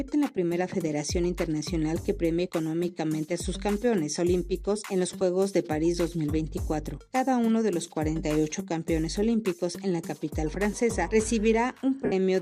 en la primera federación internacional que premia económicamente a sus campeones olímpicos en los Juegos de París 2024. Cada uno de los 48 campeones olímpicos en la capital francesa recibirá un premio